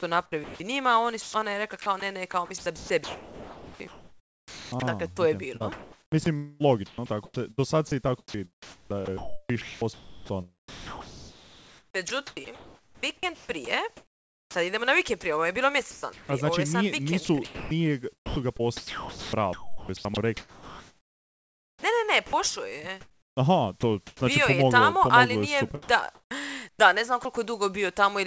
napraviti njima, a oni su, ona je rekla kao ne, ne, kao misli da bi sebi mogu nauditi. dakle, to je bilo. Mislim, logično, tako se, do sad se i tako čini, da je više sposoban za to nego za, za nešto drugo. Međutim, vikend prije, mhm. sad idemo na vikend prije, ovo je bilo mjesec dana prije, a znači, nisu, nisu ga poslali za pravo, nego je samo rekla to. Ne, ne, ne, pošao je. Aha, to znači bio pomoglo, je tamo, ali nije, Da, da, ne znam koliko je dugo bio tamo